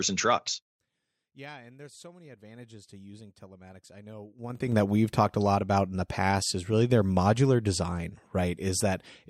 and trucks yeah, and there's so many advantages to using telematics. I know one thing that we've talked a lot about in the past is really their modular design, right? Is that